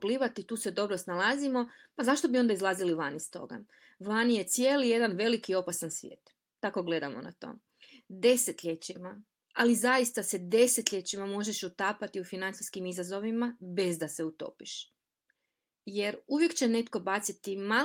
plivati, tu se dobro snalazimo, pa zašto bi onda izlazili van iz toga? Vani je cijeli jedan veliki opasan svijet. Tako gledamo na to. Desetljećima, ali zaista se desetljećima možeš utapati u financijskim izazovima bez da se utopiš jer uvijek će netko baciti mali